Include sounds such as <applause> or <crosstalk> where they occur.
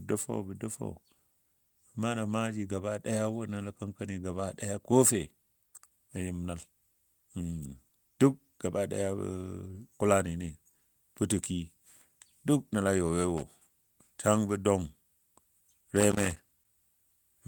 doufou doufou, mana maaji gaba ɗaya wu nəl kənkɔni gaba daya ko a fe ja nyim nəl duk gaba ɗaya kulani, futuki, can bə dɔng, reme <hesitation>